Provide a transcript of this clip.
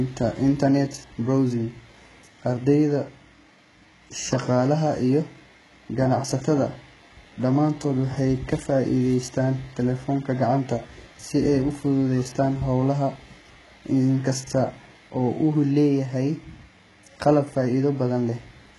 internet browsing. Ardayda, shaqaalaha, iyo ganacsatada dhammaantood waxay ka faa’iideystaan telefoonka gacanta si ay u fududeeyaan hawlahooda. Inkasta oo uu yahay qalab faa’iido badan leh,